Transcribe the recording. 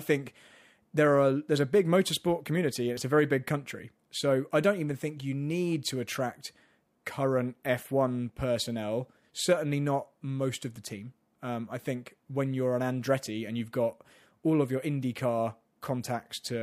think there are there's a big motorsport community and it's a very big country. So I don't even think you need to attract current F1 personnel, certainly not most of the team. Um, I think when you're an Andretti and you've got all of your IndyCar contacts to